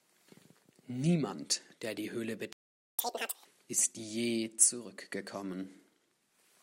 Niemand, der die Höhle betreten hat, ist je zurückgekommen.